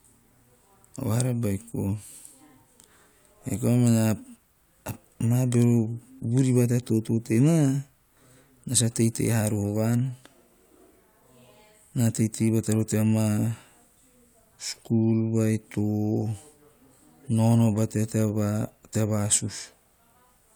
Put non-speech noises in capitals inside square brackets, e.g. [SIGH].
vahara beiko. Ei koa mena [UNINTELLIGIBLE] maa beor vuri va tea totoo tena, na sa teitei haa roho vaan. Naa ha teitei bat roho tea maa 'skul' vai to naonao bata e tea va- tea vasusu.